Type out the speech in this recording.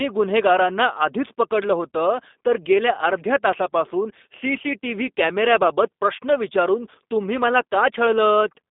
गुन्हेगारांना आधीच पकडलं होतं, तर गेल्या अर्ध्या तासापासून सी.सी.टी.व्ही. कॅमेऱ्याबाबत प्रश्न विचारून तुम्ही मला का छळलंत?